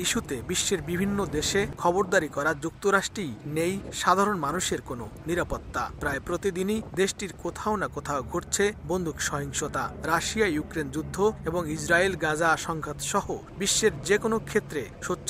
ইস্যুতে বিশ্বের বিভিন্ন দেশে খবরদারি করা যুক্তরাষ্ট্রেই নেই সাধারণ মানুষের কোনো নিরাপত্তা প্রায় প্রতিদিনই দেশটির কোথাও না কোথাও ঘটছে বন্দুক সহিংসতা নিরাপত্তা রাশিয়া ইউক্রেন যুদ্ধ এবং ইসরায়েল গাজা সংঘাত সহ বিশ্বের যে কোনো ক্ষেত্রে সোচ্চার